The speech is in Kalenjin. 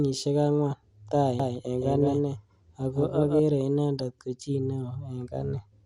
kenyieshek. angwan tai eng ane ako akerei inendet ko chi neo eng ane.